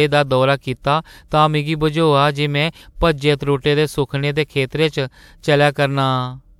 दा दौरा कीता तां मिगी बझोआ जे में भज्जे-त्रुट्टे दे सुखनें दे खेतरे च चलै करना आं।